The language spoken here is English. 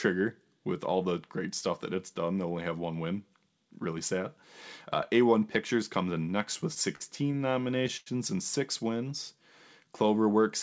Trigger with all the great stuff that it's done. They only have one win. Really sad. Uh, A1 Pictures comes in next with 16 nominations and six wins. Cloverworks